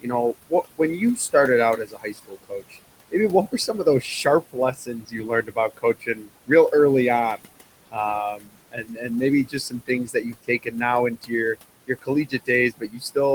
you know what when you started out as a high school coach, maybe what were some of those sharp lessons you learned about coaching real early on? Um and and maybe just some things that you've taken now into your your collegiate days, but you still you've